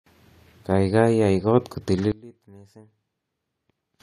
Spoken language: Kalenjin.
gaigai yai koot kotililit missing